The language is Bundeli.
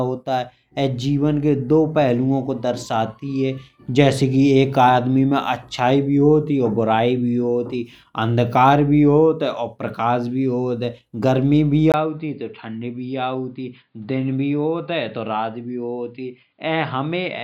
होता है। यह जीवन के दो पहलुओं को दर्शाता है। जैसे एक आदमी में अच्छाई भी होत ही और बुराई भी होई ही। अंधकार भी होत है और प्रकाश भी होत है गर्मी भी आउत है तो ठंड भी आउत है। दिन भी होता है तो रात भी होती है। यह हमें